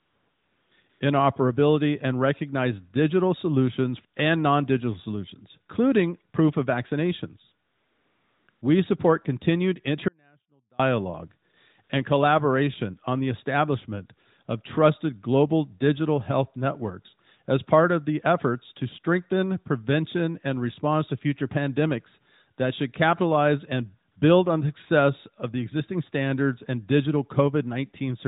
interoperability, and recognize digital solutions and non digital solutions, including proof of vaccinations. We support continued international dialogue and collaboration on the establishment of trusted global digital health networks as part of the efforts to strengthen prevention and response to future pandemics that should capitalize and build on the success of the existing standards and digital COVID 19